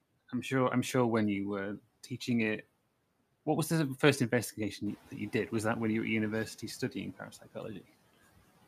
I'm sure I'm sure when you were teaching it, what was the first investigation that you did? Was that when you were at university studying parapsychology?